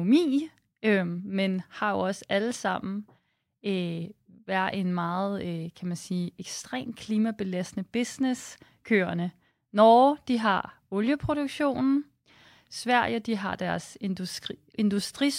økonomi, øh, men har jo også alle sammen øh, være en meget, øh, kan man sige, ekstrem klimabelastende business kørende. Norge, de har olieproduktionen. Sverige, de har deres industri, industriskov